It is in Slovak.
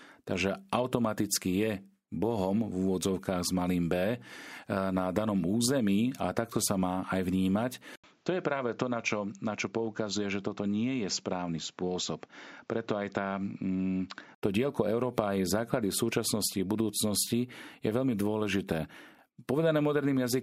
takže automaticky je Bohom v úvodzovkách s malým B na danom území a takto sa má aj vnímať. To je práve to, na čo, na čo poukazuje, že toto nie je správny spôsob. Preto aj tá, mm, to dielko Európa a jej základy súčasnosti a budúcnosti je veľmi dôležité. Povedané moderným